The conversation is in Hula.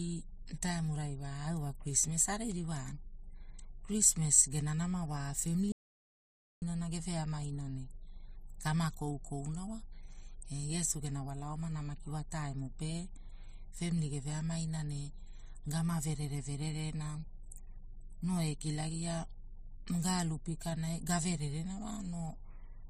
etaemnai wa krismas aririwaana. Krismas gena nama wa femili arigiana geve amaina wa tama koukouna wa ne iesu gena wala omana maki wa taimu pe, femli geveaimainane, gama verere vererena. Noo ekilagia noo galu pikana e gavererena wa no,